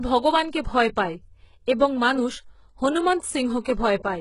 ভগবানকে ভয় পায় এবং মানুষ হনুমন্ত সিংহকে ভয় পায়।